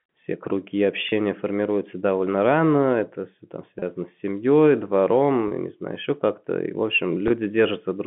все круги общения формируются довольно рано, это все там связано с семьей, двором, я не знаю, еще как-то. И, в общем, люди держатся друг